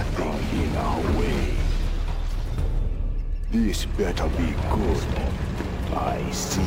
Nothing in our way. This better be good. I see.